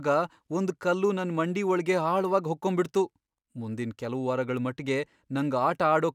ಒಂದ್ ಕಲ್ಲು ನನ್ ಮಂಡಿ ಒಳ್ಗೆ ಆಳವಾಗ್ ಹೊಕ್ಕೊಂಬಿಡ್ತು. ಮುಂದಿನ್ ಕೆಲ್ವು ವಾರಗಳ್ ಮಟ್ಗೆ ನಂಗ್ ಆಟ ಆಡೋಕ್